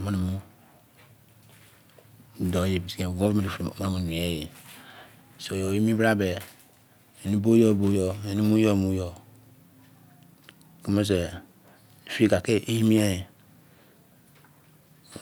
omene nu doh ye so ye me emi bra beh emi-ma for-nwa toi. fiye sei ke then ne,